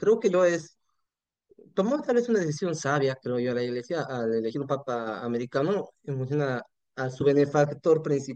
creo que yo es, tomó tal vez una decisión sabia, creo yo, la iglesia, al elegir un papa americano en función a, a su benefactor principal